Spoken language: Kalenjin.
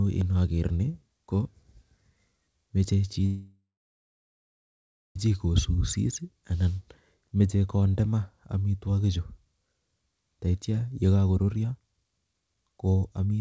ingaker nii ko meche chichi kosusis anan meche konde maa amitwokik chu ndaitya ye kakoruryo ko amis